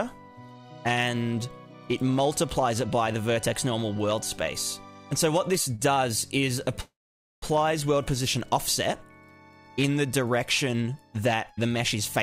and it multiplies it by the vertex normal world space. And so what this does is applies world position offset in the direction that the mesh is